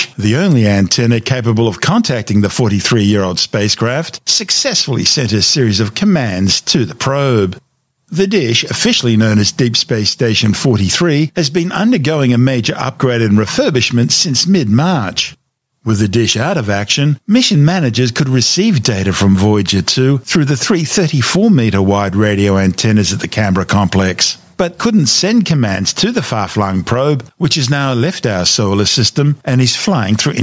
the only antenna capable of contacting the 43 year old spacecraft, successfully sent a series of commands to the probe. The dish, officially known as Deep Space Station 43, has been undergoing a major upgrade and refurbishment since mid March. With the dish out of action, mission managers could receive data from Voyager 2 through the 334 metre wide radio antennas at the Canberra complex, but couldn't send commands to the far flung probe, which has now left our solar system and is flying through